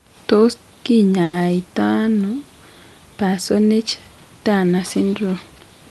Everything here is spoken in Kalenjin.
Tos kinyaii to ano Parsonage Turner syndrome ?